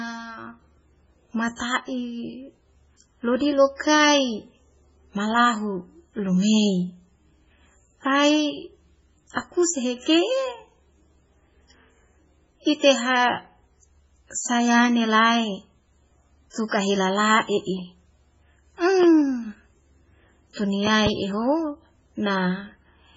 mata'i lodi lokai malahu lumei pai akuse heke'e iteha sayane lae tuka hela la'i i uuuuu tuniyai eho na